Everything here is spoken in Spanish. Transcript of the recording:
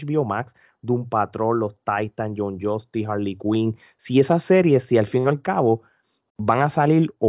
HBO Max, Doom Patrol, Los Titan, John Justice, Harley Quinn, si esas series, si al fin y al cabo van a salir o